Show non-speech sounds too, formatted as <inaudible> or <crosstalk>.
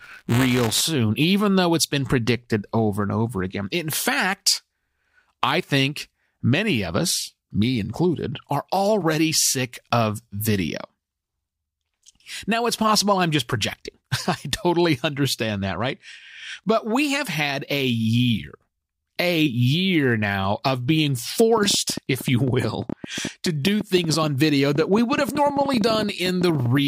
real soon, even though it's been predicted over and over again. In fact, I think many of us, me included, are already sick of video. Now, it's possible I'm just projecting. <laughs> I totally understand that, right? But we have had a year, a year now of being forced, if you will, to do things on video that we would have normally done in the